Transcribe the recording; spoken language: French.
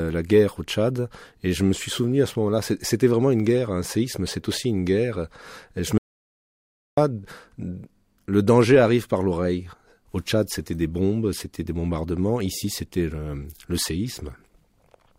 la, guerre au Tchad. Et je me suis souvenu à ce moment-là, c'était vraiment une guerre, un séisme, c'est aussi une guerre. Et je me le danger arrive par l'oreille. Au Tchad, c'était des bombes, c'était des bombardements. Ici, c'était euh, le, séisme.